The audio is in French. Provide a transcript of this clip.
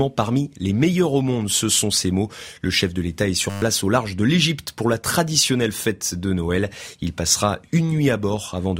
parmi les meilleurs au monde, ce sont ses mots. Le le chef de l'État est sur place au large de l'Égypte pour la traditionnelle fête de Noël. Il passera une nuit à bord avant de